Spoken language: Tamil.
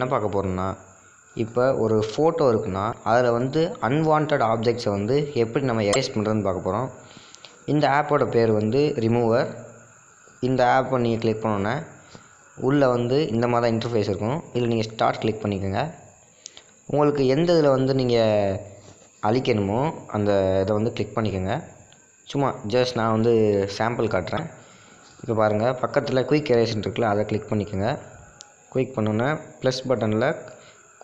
என்ன பார்க்க போகிறோம்னா இப்போ ஒரு ஃபோட்டோ இருக்குன்னா அதில் வந்து அன்வான்ட் ஆப்ஜெக்ட்ஸை வந்து எப்படி நம்ம எரேஸ் பண்ணுறதுன்னு பார்க்க போகிறோம் இந்த ஆப்போட பேர் வந்து ரிமூவர் இந்த ஆப்பை நீங்கள் கிளிக் பண்ணோன்னே உள்ளே வந்து இந்த மாதிரி தான் இன்டர்ஃபேஸ் இருக்கும் இதில் நீங்கள் ஸ்டார்ட் கிளிக் பண்ணிக்கோங்க உங்களுக்கு எந்த இதில் வந்து நீங்கள் அழிக்கணுமோ அந்த இதை வந்து கிளிக் பண்ணிக்கோங்க சும்மா ஜஸ்ட் நான் வந்து சாம்பிள் காட்டுறேன் இப்போ பாருங்கள் பக்கத்தில் குயிக் எரேஷன் இருக்குல்ல அதை கிளிக் பண்ணிக்கோங்க குயிக் பண்ணோன்னே ப்ளஸ் பட்டனில்